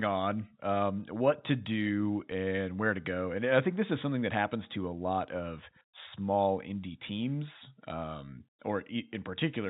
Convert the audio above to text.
on, um, what to do, and where to go. And I think this is something that happens to a lot of small indie teams, um, or in particular,